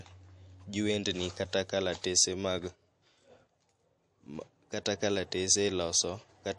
jwendni kata kalatese mag kata kalatese iloso